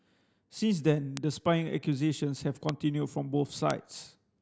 since then the spying accusations have continued from both sides